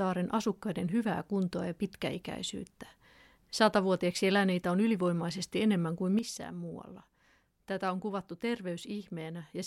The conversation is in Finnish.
saaren asukkaiden hyvää kuntoa ja pitkäikäisyyttä. Satavuotiaiksi eläneitä on ylivoimaisesti enemmän kuin missään muualla. Tätä on kuvattu terveysihmeenä ja